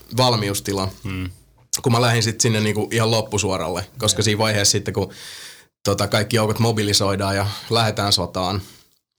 valmiustila, mm. kun mä lähdin sitten sinne niin kuin, ihan loppusuoralle. Koska ja. siinä vaiheessa sitten, kun tota, kaikki joukot mobilisoidaan ja lähdetään sotaan,